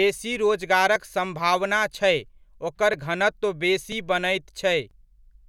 बेसी रोजगारक सम्भवना छै ओकर घनत्व बेसी बनैत छै।